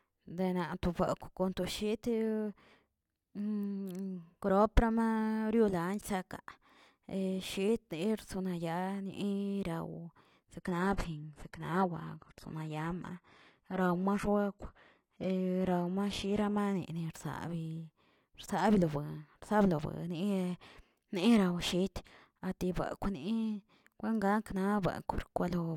dena to bekw' kon to shiti kroprama yolan chsaka shet niersona yaniraw sekna bzin, sekna wao, bakz mayama, ram ma xoekw rawmashira mare bsabe xsabildowe sabdloweni neraw shi ati bekwꞌni kwen gak naba korkoloubekwꞌ